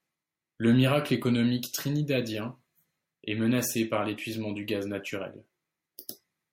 Le miracle économique trinidadien est menacé par l'épuisement du gaz naturel.